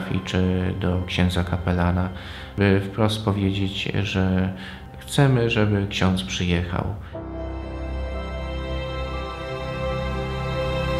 czy do księdza kapelana, by wprost powiedzieć, że chcemy, żeby ksiądz przyjechał.